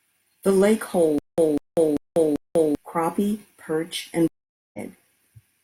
The lake holds crappie, perch, and Head.